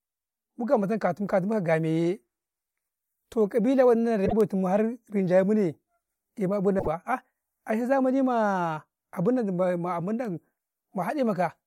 mu ga matu katum, ka mu ga may yee, to kabila wadin na 'ya betun rinjaya mu ne, eh mu abu ne fa ah aye zamani ma abu ne ma abu ne ma haɗe ma ka,